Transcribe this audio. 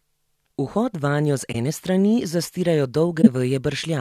Vhod vanjo z ene strani zastirajo dolge veje bršljana.